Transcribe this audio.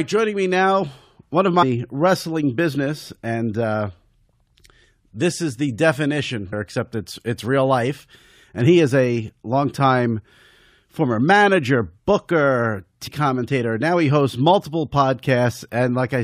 joining me now one of my the wrestling business. And uh, this is the definition except it's, it's real life. And he is a longtime former manager, booker, commentator. Now he hosts multiple podcasts. And like I